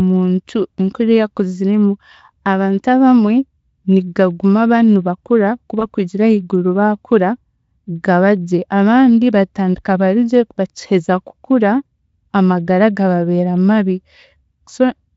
omuntu enkura eyakuziremu, abantu abamwe, nigaguma baanibakura kubakwigira ahiiguru baakura gabagye abandi batandika bari gye bakiheza kukura, amagara gababeera mabi so